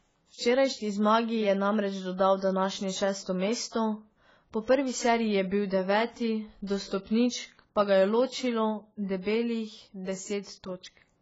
Včerajšnji zmagi je namreč dodal današnje šesto mesto, po prvi seriji je bil deveti, do stopničk pa ga je ločilo debelih deset točk.